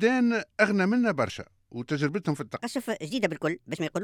بلدان اغنى منا برشا وتجربتهم في التقشف جديدة بالكل باش ما يقولوش